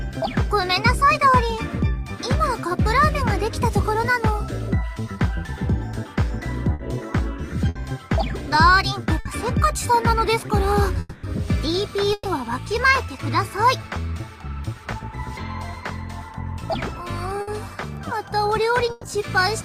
ダーリンてばせっかちさんなのですから DPO はわきまえてくださいうーんまたお料理に失敗し